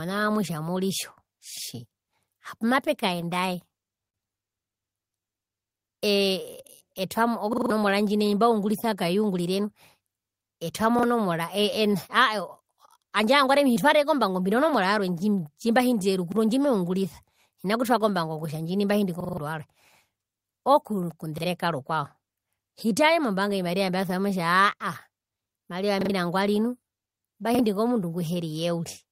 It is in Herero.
mona mamutja muritjo tjii hapo mapekaendae, eee twamo okutja onomera ndji mbaungurisa kaiungurire nu aahaa tjandje nangwari hitwarere kombango mbino nomera yarwe ndjimbahindire rukuru ondjimeungurisa hina kutwarako mbango kutja ndjini mbahindi komundu warwe ookundereka rukwao hitare mombaanga ovimariva mbiasewako etja haa aaa ovimariva mbi nangwari nu mbahindi komundu nguheriye uriri.